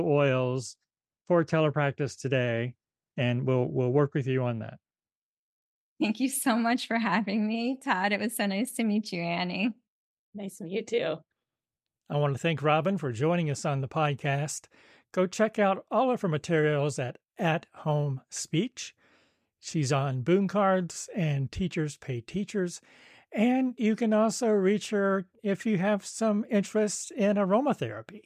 oils for telepractice today and we'll we'll work with you on that. Thank you so much for having me, Todd. It was so nice to meet you, Annie. Nice to meet you too. I want to thank Robyn for joining us on the podcast. Go check out all of her materials at At Home Speech. She's on Boom Cards and Teachers Pay Teachers. And you can also reach her if you have some interest in aromatherapy.